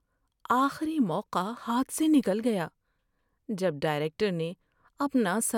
آخری موقع ہاتھ سے نکل گیا جب ڈائریکٹر نے اپنا